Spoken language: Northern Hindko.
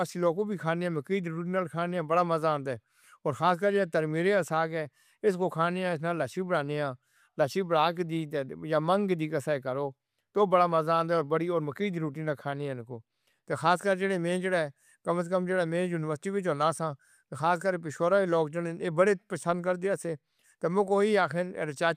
اسسی لوگ او وی، کھانے آن مکئی دی روٹی نال کھا نیاں، بڑا مزہ آندا اے۔ اور خاص کر اے جیڑا تارا میرا دا ساگ اے، اسکو کھانیاں اس نال لسی بنانیاں، لسی بنا ک دی یا منگدی کسی کے کھروں، تو او بڑا مزہ آندا اے، اور بڑی او مکئی دی روٹی نال کھاندیاں انکو۔ تے خاص کر جیڑا میں جیڑا ہے، کم از کم جیڑا میں یونیورسٹی وچ ہوندا ساں، خاص اے جیڑے شہر نے لوگ جیڑے ہین، اے پسند کردے سے، تے میں کے او ہی آخن عیرہ چاچا